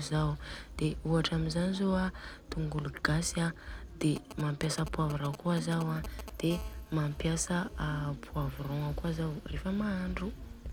zaho. De ohatra amizany zô de tongolo gasy an, de mampiasa poivre kôa zao, de mampiasa a pôavrogna reva kôa zaho reva mahandro.